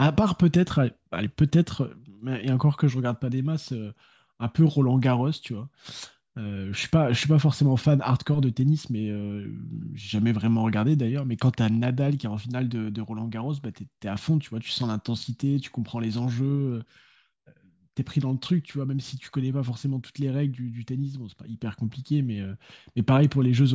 À part peut-être, allez, allez, peut-être, euh, mais- et encore que je regarde pas des masses, euh, un peu Roland-Garros, tu vois. Euh, je suis pas, je suis pas forcément fan hardcore de tennis, mais euh, j'ai jamais vraiment regardé d'ailleurs. Mais quand t'as Nadal qui est en finale de, de Roland-Garros, bah t'es t'es à fond, tu vois, tu sens l'intensité, tu comprends les enjeux t'es pris dans le truc, tu vois, même si tu connais pas forcément toutes les règles du, du tennis, bon, c'est pas hyper compliqué, mais, euh, mais pareil pour les Jeux